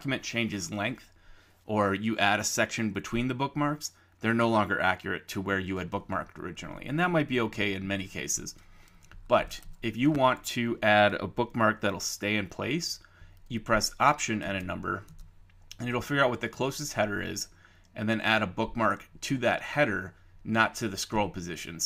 changes length or you add a section between the bookmarks, they're no longer accurate to where you had bookmarked originally. And that might be okay in many cases. But if you want to add a bookmark that'll stay in place, you press Option and a number, and it'll figure out what the closest header is, and then add a bookmark to that header, not to the scroll position.